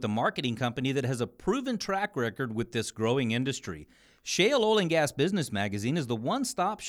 a marketing company that has a proven track record with this growing industry. Shale Oil and Gas Business Magazine is the one stop